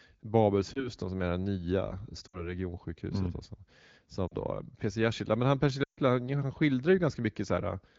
Babelshus då, som är det nya stora regionsjukhuset. Mm. Då, som, som då, PC Jersild, men han, PC Jersild, han, han skildrar ju ganska mycket så här